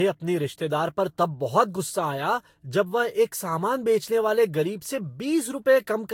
अपनी रिश्तेदार पर तब बहुत गुस्सा आया जब वह एक सामान बेचने वाले गरीब से बीस रुपये कम